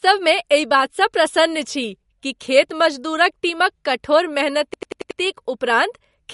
वास्तवमे एहि बातसँ प्रसन्न छी कि खेत मजदूरक टीमक कठोर मेहनतिक उपरान्त